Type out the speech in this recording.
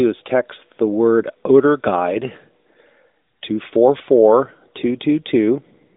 is text the word odor guide to 44222